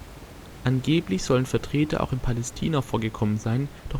Angeblich sollen Vertreter auch in Palästina vorgekommen sein, doch